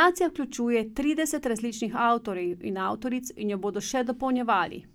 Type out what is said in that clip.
Kompilacija vključuje trideset različnih avtorjev in avtoric in jo bodo še dopolnjevali.